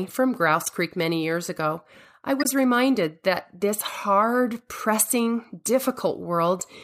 from Grouse Creek many years ago, I was reminded that this hard, pressing, difficult world